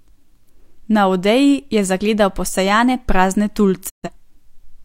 Na odeji je zagledal posejane prazne tulce.